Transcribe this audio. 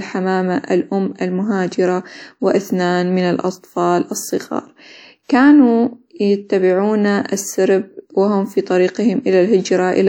والحمامة الأم المهاجرة، وإثنان من الأطفال الصغار، كانوا يتبعون السرب وهم في طريقهم إلى الهجرة إلى